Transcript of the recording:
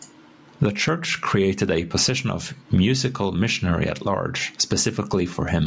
The church created a position of "musical missionary-at-large" specifically for him.